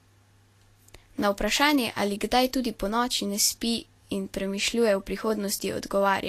Na vprašanje, ali kdaj tudi ponoči ne spi in premišljuje o prihodnosti, odgovarja: